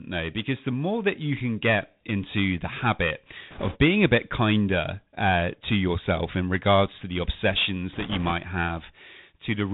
though, because the more that you can get into the habit of being a bit kinder uh, to yourself in regards to the obsessions that you might have, to the